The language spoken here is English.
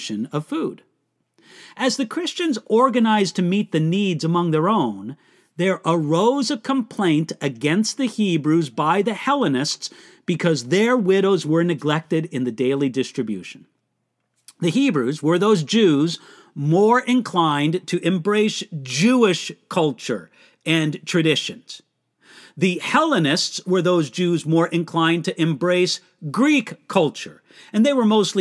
of food. As the Christians organized to meet the needs among their own, there arose a complaint against the Hebrews by the Hellenists because their widows were neglected in the daily distribution. The Hebrews were those Jews more inclined to embrace Jewish culture and traditions. The Hellenists were those Jews more inclined to embrace Greek culture, and they were mostly